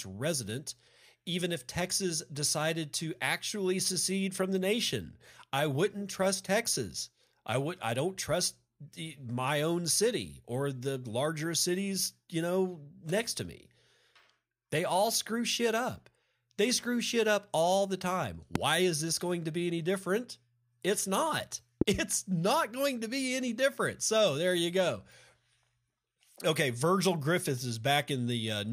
resident even if Texas decided to actually secede from the nation. I wouldn't trust Texas. I would I don't trust the, my own city or the larger cities, you know, next to me. They all screw shit up. They screw shit up all the time. Why is this going to be any different? It's not. It's not going to be any different. So there you go. Okay, Virgil Griffiths is back in the uh,